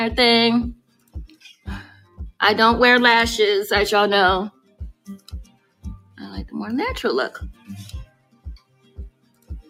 thing. I don't wear lashes, as y'all know. I like the more natural look.